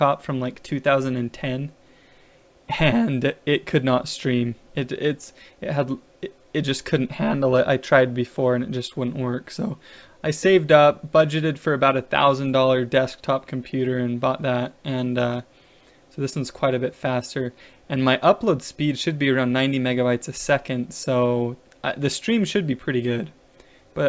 from like 2010 and it could not stream. It it's it had it, it just couldn't handle it. I tried before and it just wouldn't work. So I saved up, budgeted for about a thousand dollar desktop computer and bought that. And uh, so this one's quite a bit faster. And my upload speed should be around 90 megabytes a second. So I, uh, the stream should be pretty good, but